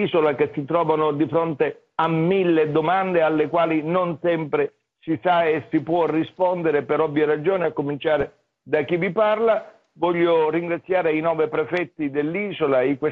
che si trovano di fronte a mille domande alle quali non sempre si sa e si può rispondere per ovvie ragioni, a cominciare da chi vi parla. Voglio ringraziare i nove prefetti dell'isola, i